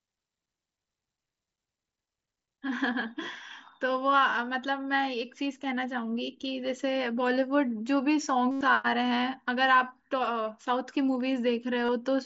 तो वो आ, मतलब मैं एक चीज कहना चाहूंगी कि जैसे बॉलीवुड जो भी सॉन्ग्स आ रहे हैं अगर आप साउथ की मूवीज देख रहे हो तो